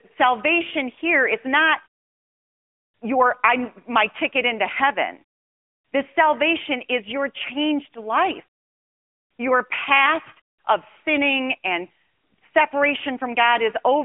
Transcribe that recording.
salvation here is not your I'm my ticket into heaven. This salvation is your changed life. Your past of sinning and separation from God is over,